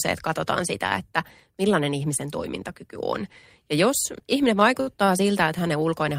se, että katsotaan sitä, että millainen ihmisen toimintakyky on. Ja jos ihminen vaikuttaa siltä, että hänen ulkoinen